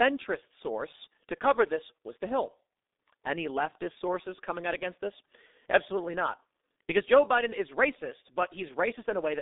centrist source to cover this was The Hill. Any leftist sources coming out against this? Absolutely not. Because Joe Biden is racist, but he's racist in a way that